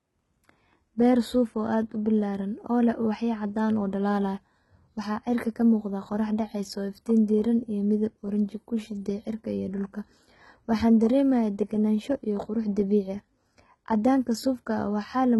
Beer suf ah oo aad u bilaran oo leh uwaxya cadan, waxaa cirka kamuqda orax daceyso iftin diran iyo midib oronji kishide cirka iyo dulka waxan daremaya dagnasho iyo ubax dabici ah cadanka sufka ah waxaa